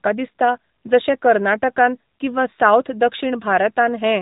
दिसता, जशें कर्नाटकान किंवा सावथ दक्षीण भारतान हें